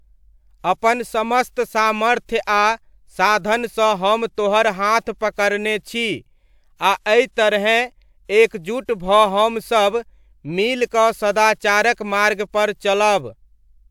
अपन समस्त सामर्थ्य आ साधनसँ हम तोहर हाथ पकड़ने छी, आ एहि तरहेँ एकजुट भऽ हमसब मिलिकऽ सदाचारक मार्गपर चलब।